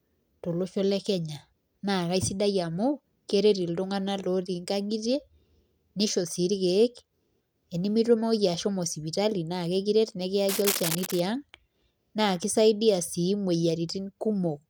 tolosho le kenya. naa kisidai amu keret iltunganak lotii nkang'itie. nisho sii ilkeek, tenemitumoki ashomo sipitali. naa ekiret, nikiyaki olchani tiang'.naa kisidai sii imoyiaritin kumok.